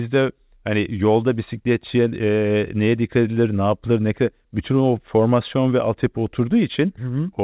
bizde hani yolda bisikletçiye e, neye dikkat edilir, ne yapılır, ne kadar bütün o formasyon ve altyapı oturduğu için hı hı.